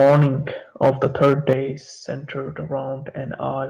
"morning" of the third day centered around an "eye